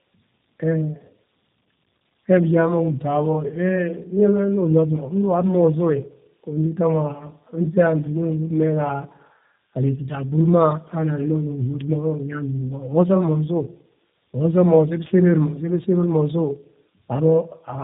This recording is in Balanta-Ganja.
wee, we bijaa ma húta wo, ñég he ndu lotma húri waamu, ndu hab mo usów we. Untita yaanti winooni húrim be we ga a liiti ma, tita a ɓúr ma, hana wi ma gína ginhódi ma we unyaanti undúba. Uwosama usów, uwosama usibirsibirma usów, waabo